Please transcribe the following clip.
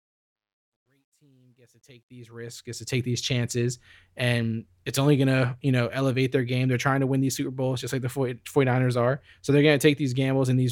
uh, a great team gets to take these risks, gets to take these chances, and it's only gonna, you know, elevate their game. They're trying to win these Super Bowls, just like the 49ers are. So they're gonna take these gambles and these